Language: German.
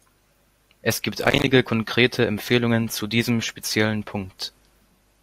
Es gibt einige konkrete Empfehlungen zu diesem speziellen Punkt.